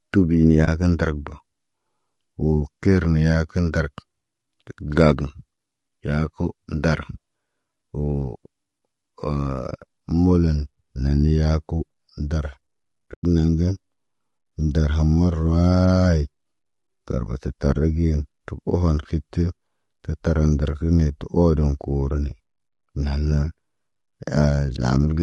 Tubi niya kə ndərak bo, wo kirniya kə ndərak. Gagə, ya ku ndara, wo hesitation, molən gagə yakə ndara. Neena yaku ndara kəgə naŋgən, ndarham marawaayi. Tarbata tarigen, tə ohon kifti, tə taran garkime tə oroŋg korone. Naana, hesitation, zaham gə